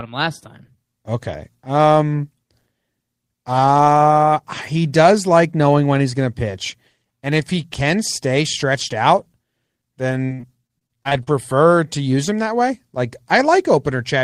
him last time. Okay. Um uh he does like knowing when he's going to pitch. And if he can stay stretched out, then I'd prefer to use him that way. Like I like opener Chad